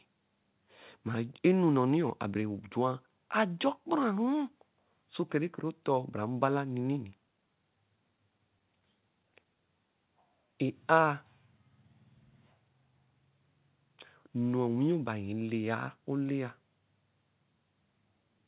ah, anu noni aberajuan ajo kparanru, laolaye,